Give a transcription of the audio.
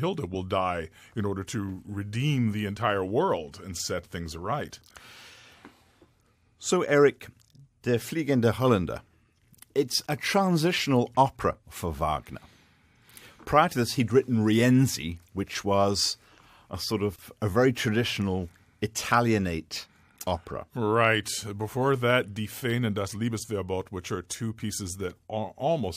Brunhilde will die in order to redeem the entire world and set things right. So, Eric, Der Fliegende Holländer, it's a transitional opera for Wagner. Prior to this, he'd written Rienzi, which was a sort of a very traditional Italianate opera. Right. Before that, Die Feen and Das Liebesverbot, which are two pieces that are almost